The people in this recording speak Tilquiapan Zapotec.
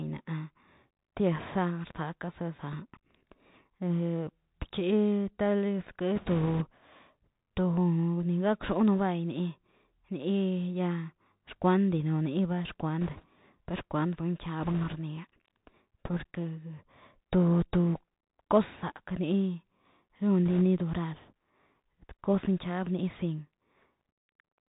bayna, tiasa sarka sasa, bchet' lesketo to gaxono bayni ni yaa xkwandnoniba kwand, perkwan chab nornia porke gue to to kossagne' rodinidorar kosan chabnissin.